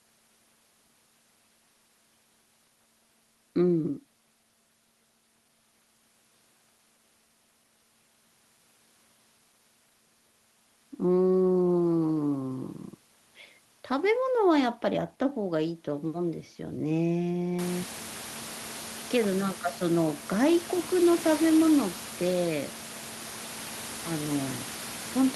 うん。うーん。食べ物はやっぱりあった方がいいと思うんですよね。けどなんかその外国の食べ物って、あの、本